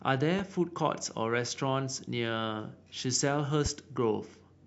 are there food courts or restaurants near Chiselhurst Grove